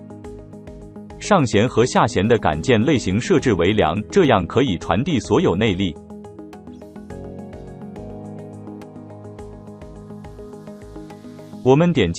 上弦和下弦的杆件类型设置为梁，这样可以传递所有内力。我们点